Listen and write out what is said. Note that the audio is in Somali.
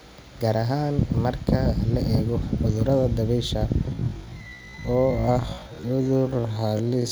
gaar ahaan marka la eego cudurka dabaysha oo ah cudur halis